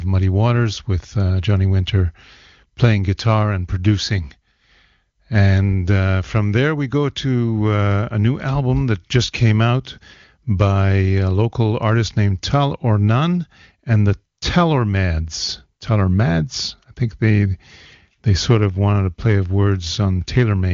of Muddy Waters with uh, Johnny Winter playing guitar and producing. And uh, from there, we go to uh, a new album that just came out by a local artist named Tal Ornan and the Tellermads. Tellermads? I think they they sort of wanted a play of words on TaylorMades.